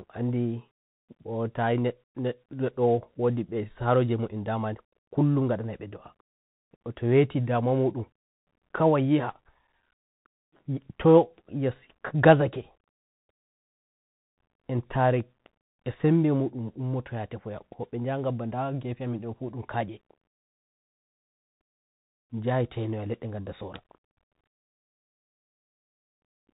andi mbo tayi nne nneddo wadi mbe saroji mudun dama kullum ngadai nai mbe do'aneddo to weti damuwa mu ndum kawai nyi'a to yi'a gazakeentare e sembe mudum ummoto yaha tefoyawobbe njaha ngabba nda ngefe amin ndofu ndun ka'ehnjahai tenoya ledde wadda sorandun